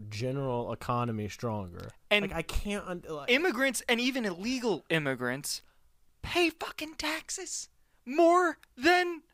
general economy stronger. And like, I can't like, immigrants and even illegal immigrants pay fucking taxes more than